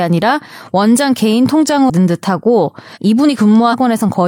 아니라 원장 개인 통장으로 받은 듯하고 이분이 근무하던 학원에선 거의